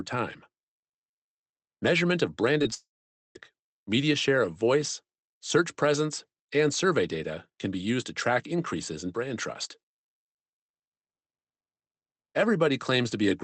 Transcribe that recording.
time. Measurement of branded traffic, media share of voice, search presence, and survey data can be used to track increases in brand trust. Everybody claims to be a